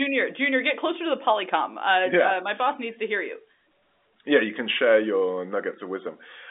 junior, junior, get closer to the polycom. Uh, uh yeah. uh, my boss needs to hear you. Yeah, you can share your nuggets of wisdom.